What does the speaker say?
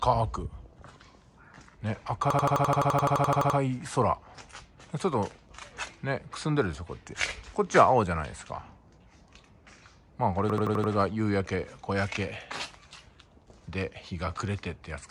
が。赤く。ね、赤い空。ちょっと、ね、くすんでるでしょ、こっち。こっちは青じゃないですか。まあ、これが夕焼け、小焼けで日が暮れてってやつ